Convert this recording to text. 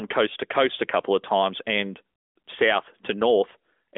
coast to coast a couple of times and south to north